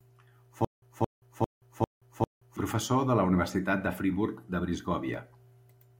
Fou professor de la Universitat de Friburg de Brisgòvia.